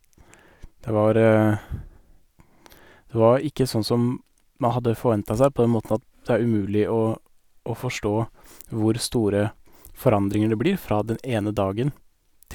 det var Det var ikke sånn som man hadde forventa seg, på den måten at det er umulig å å forstå hvor store forandringer det blir, fra den ene dagen